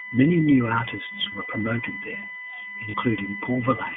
Many new artists were promoted there, including Paul Verlaine,